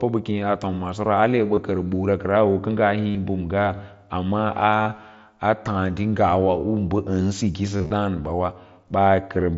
pa aa tom maaso ra ale baka bukra kara u ka ngaa hii mbaba ngga amma taade ngawa mba an sikisa daa ndawa wa a kar